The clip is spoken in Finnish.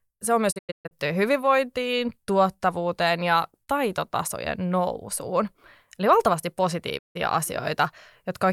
se on myös yhdistetty hyvinvointiin, tuottavuuteen ja taitotasojen nousuun. Eli valtavasti positiivisia asioita, jotka